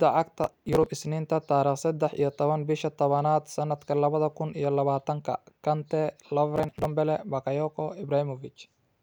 cagta Yurub Isniinta tariq sedax iyo toban bisha tadabaad sanadka labada kun iyo labatanka Kante, Lovren, Ndombele, Bakayoko, Ibrahimovic,